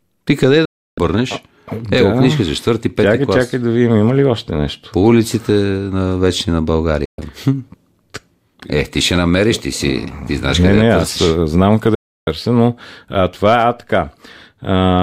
Ти къде обърнеш? Е, да. книжка за четвърти, пети чакай, Чакай да видим, има ли още нещо? По улиците на вечни на България. Е, ти ще намериш, ти си. Ти знаеш не, къде не, да търсиш. Аз знам къде търся, но а, това е а, така. А,